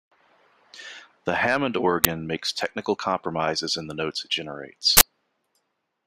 The Hammond organ makes technical compromises in the notes it generates.